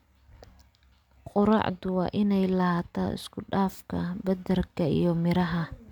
Quraacdu waa inay lahaataa isku dhafka badarka iyo miraha.